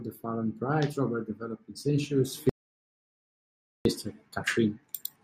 the Fallon Pride, Robert develops incestuous feelings half-sister Catherine.